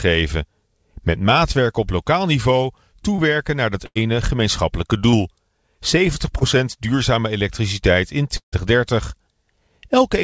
geven. Met maatwerk op lokaal niveau toewerken naar dat ene gemeenschappelijke doel. 70% duurzame elektriciteit in 2030. Elke